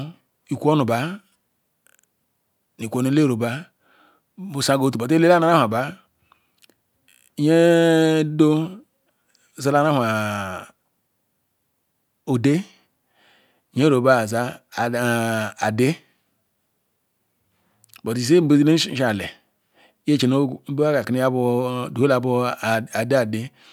iku-onu-bah ni ikwu-onu ele yoruba busaga otu but ahaba nye ede zila ahua ude nye-yoruba nsh aza-ah Ade but tyishile nti-Ali nyah bu ade ade